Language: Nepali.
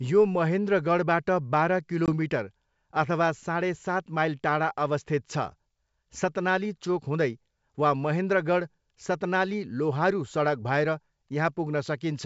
यो महेन्द्रगढबाट बाह्र किलोमिटर अथवा साँडे सात माइल टाडा अवस्थित छ, सतनाली चोक हुँदै वा महेन्द्रगढ सतनाली लोहारू सडक भएर यहाँ पुग्न सकिन्छ।